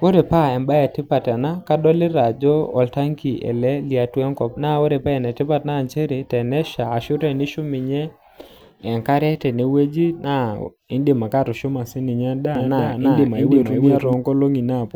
ore paa embaye e tipat ena naa kadolita ajo oltanki liatua enkop ele naa indim atushumie enkare nindim sii doi atushumie endaa tenelo nelotu olameyu nindim